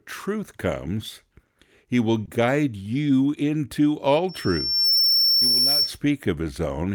truth comes, he will guide you into all truth. He will not speak of his own.